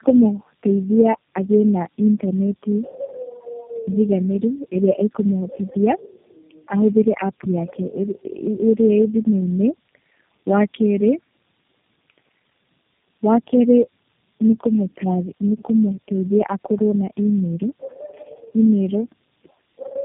nĩkũmũteithia agĩe na intaneti, njiganĩru, ĩrĩa ĩkũmũhotithia, ahũthĩre apu yake ĩrĩa ĩ thimũ-inĩ. Wakerĩ, wakerĩ nĩkũmũteithia akorũo na imĩrũ. Imĩrũ